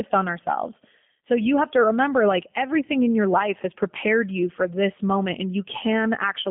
on ourselves. So you have to remember like everything in your life has prepared you for this moment and you can actually